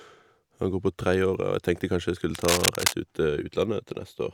Og jeg går på tredje året, og jeg tenkte kanskje jeg skulle ta å reise ut til utlandet til neste år.